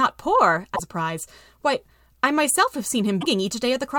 Not poor? surprise. Why, I myself have seen him begging each day at the